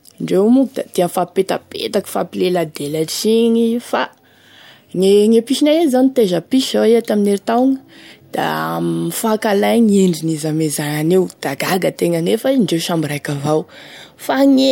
indreo moa da tia mifampipetapetaky mifampileladelatry igny, fa gne gne pisonay io zany iay niteza piso za iay tamin'ny herintaogny da mifankalaigny e endriny izy ame zanany io, da gaga an-tegna anefa indreo samy raiky avao, mifagniagny